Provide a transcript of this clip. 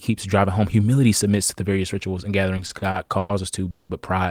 keeps driving home. Humility submits to the various rituals and gatherings God calls us to, but pride